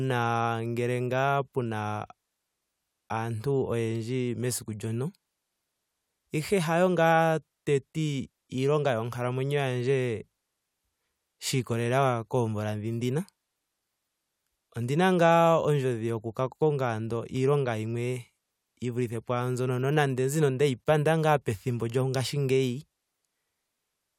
uuna ngele ngaa puna aantu oyendji mesiku ndyono. ihe hayo ngaa teti iilonga yonkalamwenyo yandje shiikolelela koomvula ndi dhina. Ondina ngaa ondjodhi yoku ka konga ando iilonga yimwe yi vulithe pwaambino. nonando mbino ndeyi panda ngaa pethimbo lyongaashingeyi